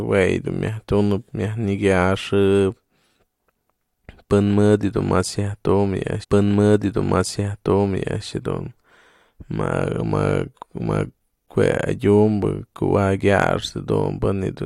jue yë dun myaj tunëp myaj në kaxëp, pën mëdë yëdun mas yajtu'umpë yë a'ax dun më jue adyumbë kuay kaxpë pën je du